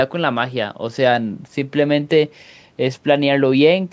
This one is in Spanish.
con la magia, o sea, n- simplemente es planearlo bien, tal